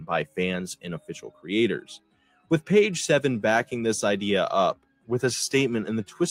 by fans and official creators. With page 7 backing this idea up, with a statement in the Twisted